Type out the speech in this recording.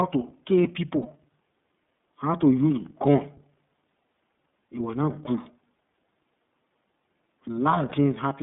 to kill people, how to use gun, it wor nah good lot of things happened